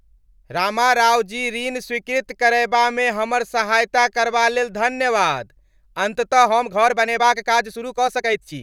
रामारावजी ऋण स्वीकृत करयबामे हमर सहायता करबा लेल धन्यवाद। अन्ततः हम घर बनयबाक काज सुरुह कऽ सकैत छी।